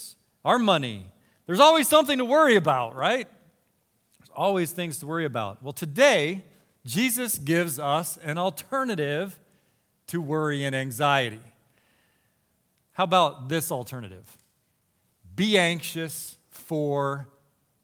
our money. There's always something to worry about, right? There's always things to worry about. Well, today, Jesus gives us an alternative to worry and anxiety. How about this alternative? Be anxious for